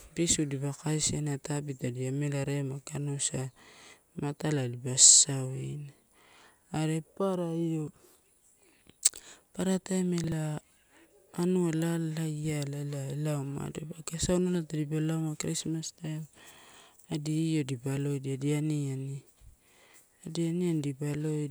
pisu dipa kaisia tabu tadi amela raiama aga anusai matala dipa sasauina. Are papara io, papara taim ela anua lalaiala ela, ela umadoba aga asaunala tadipa lauma kristmas taim adi io dipa aloidia ani ani. Adi aniani dipa